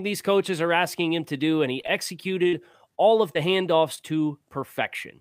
these coaches are asking him to do, and he executed all of the handoffs to perfection.